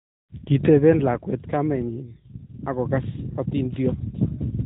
kitebe lakwet kamenyin aku kas atindiot